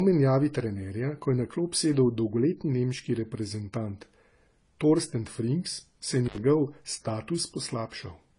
menjavi trenerja, ko je na klop sedel dolgoletni nemški reprezentant Torsten Frings, se je njegov status poslabšal.